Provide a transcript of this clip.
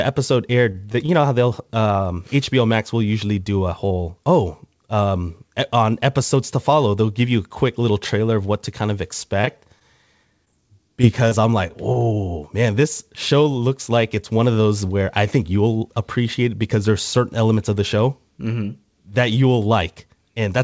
episode aired, the, you know how they'll um, HBO Max will usually do a whole oh um, e- on episodes to follow. They'll give you a quick little trailer of what to kind of expect because I'm like, oh man, this show looks like it's one of those where I think you'll appreciate it because there's certain elements of the show mm-hmm. that you'll like. And that's